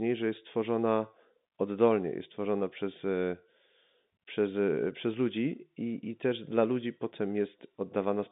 niej, że jest tworzona oddolnie, jest tworzona przez, e, przez, e, przez ludzi i, i też dla ludzi potem jest oddawana z